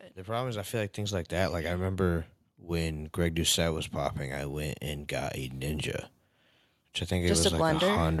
The problem is, I feel like things like that. Like I remember when Greg Doucette was popping, I went and got a Ninja, which I think Just it was a like a